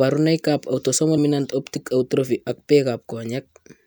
kabarunoikab Autosomal dominant optic atrophy ak bekab konyek?